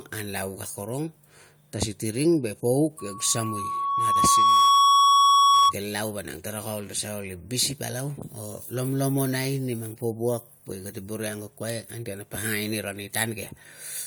anla hook akorong. Kag sitiring ve po hook i kag samui na ate sinong aro. Kate lau vanang. Tara ka ol ta suai bisi palau o lomlomonai ni po wuak we kate boro i angkokoai ti kana pakangai anira nei tan ke.